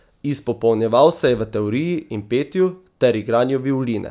Izpopolnjeval se je v teoriji in petju ter igranju violine.